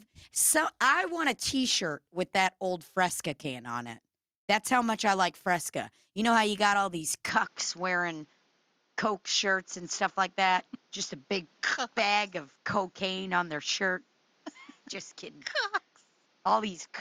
So I want a t shirt with that old Fresca can on it. That's how much I like Fresca. You know how you got all these cucks wearing Coke shirts and stuff like that? Just a big bag of cocaine on their shirt. Just kidding. Cucks. All these